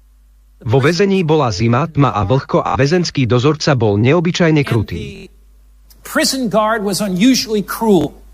Vo väzení bola zima, tma a vlhko a väzenský dozorca bol neobyčajne krutý.